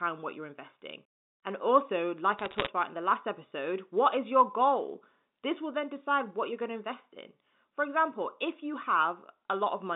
behind what you're investing. And also, like I talked about in the last episode, what is your goal? This will then decide what you're going to invest in. For example, if you have a lot of